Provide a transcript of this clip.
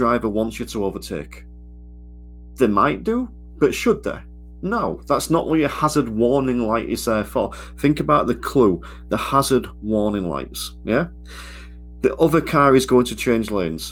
driver wants you to overtake? They might do, but should they? No, that's not what your hazard warning light is there for. Think about the clue the hazard warning lights. Yeah? The other car is going to change lanes.